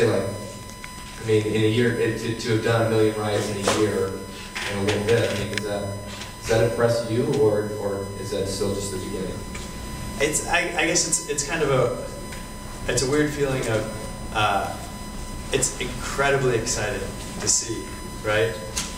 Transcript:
like, I mean, in a year, it, to, to have done a million rides in a year, in a little bit, I mean, is that, does that impress you or, or is that still just the beginning? It's, I, I guess it's, it's kind of a, it's a weird feeling of, uh, it's incredibly exciting to see, right?